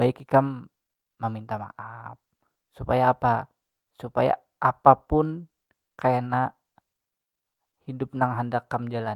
bebaik ikam maminta maap supaya apa supaya apapun kena hidup nang handak kam jalani